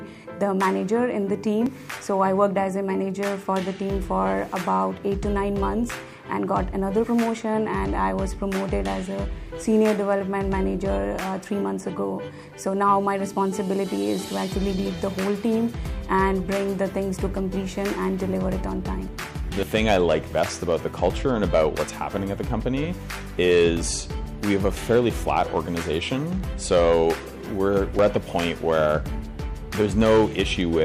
the manager in the team. So I worked as a manager for the team for about eight to nine months and got another promotion and I was promoted as a senior development manager uh, three months ago. So now my responsibility is to actually lead the whole team and bring the things to completion and deliver it on time. The thing I like best about the culture and about what's happening at the company is we have a fairly flat organization. So we're, we're at the point where there's no issue with